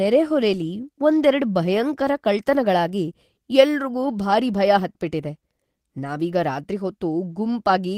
ನೆರೆಹೊರೆಲಿ ಒಂದೆರ್ಡು ಭಯಂಕರ ಕಳ್ತನಗಳಾಗಿ ಎಲ್ರಿಗೂ ಭಾರಿ ಭಯ ಹತ್ಬಿಟಿದೆ. ನಾವೀಗ ರಾತ್ರಿ ಹೊತ್ತು ಗುಂಪಾಗಿ